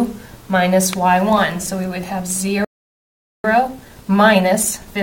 minus y1. So we would have 0 minus